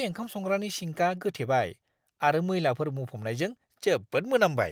ओंखाम-संग्रानि सिंकआ गोथेबाय आरो मैलाफोर बुंफबनायजों जोबोद मोनामबाय!